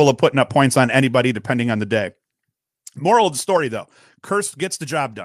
of putting up points on anybody depending on the day. Moral of the story though, Kirst gets the job